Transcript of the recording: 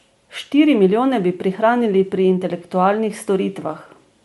Štiri milijone bi prihranili pri intelektualnih storitvah.